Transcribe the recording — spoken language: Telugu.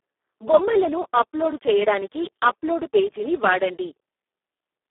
బొమ్మలను అప్లోడు చెయ్యడానికి అప్లోడు పేజీ ని వాడండి.